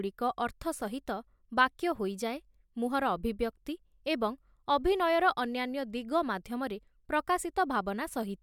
ଅର୍ଥ ସହିତ ବାକ୍ୟ ହୋଇଯାଏ, ମୁହଁର ଅଭିବ୍ୟକ୍ତି ଏବଂ ଅଭିନୟାର ଅନ୍ୟାନ୍ୟ ଦିଗ ମାଧ୍ୟମରେ ପ୍ରକାଶିତ ଭାବନା ସହିତ